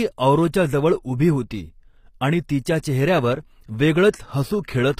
औरोच्या जवळ उभी होती आणि तिच्या चेहेर्यावर वेगळच हसु खेळत